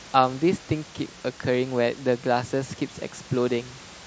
um this thing keep occurring where the glasses keeps exploding